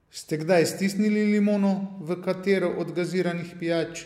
Ste kdaj stisnili limono v katero od gaziranih pijač?